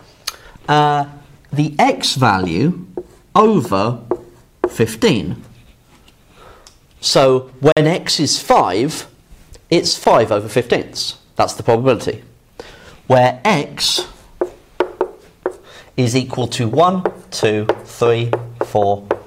uh, the x value over 15. So when x is 5, it's 5 over 15ths. That's the probability. Where x is equal to 1, 2, 3, 4,